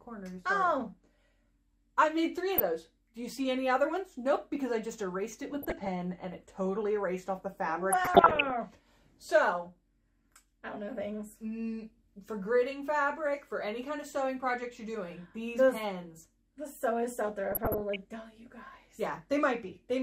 corner. Oh. I made three of those. Do you see any other ones? Nope, because I just erased it with the pen and it totally erased off the fabric wow. too. So, I don't know things. for gridding fabric, for any kind of sewing project you're doing, these Those, pens. The sewists out there are probably like, duh, you guys. Yeah, they might be. They